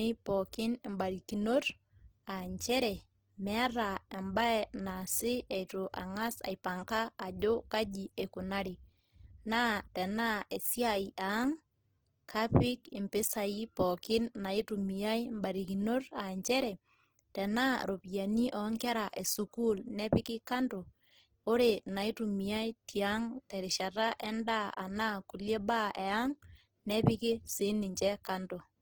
pookin imbaririkinot aa nchere meeta embae naasi itu angasa aipanga ajo kai eikunari naatenaa eisaai eang naa kapik impisai pookin naitumiaai imbarikinok aa nchere tanaa iropiyiani oonkera esukul nepiki kando ore naitumiaai tiaang terishata endaa anaa kulie baa eang nepiki si ninche kando.